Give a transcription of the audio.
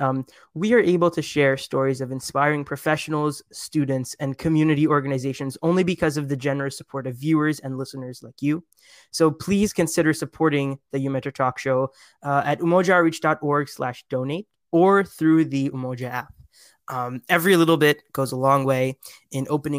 um, we are able to share stories of inspiring professionals, students, and community organizations only because of the generous support of viewers and listeners like you. So please consider supporting the You Mentor Talk Show uh, at umojareach.org slash donate or through the Umoja app. Um, every little bit goes a long way in opening